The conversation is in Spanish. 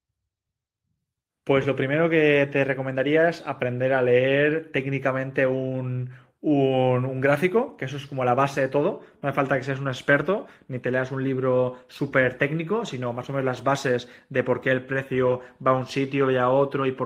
Pues lo primero que te recomendaría es aprender a leer técnicamente un, un- un gráfico, que eso es como la base de todo. No hace falta que seas un experto ni te leas un libro súper técnico, sino más o menos las bases de por qué el precio va a un sitio y a otro y por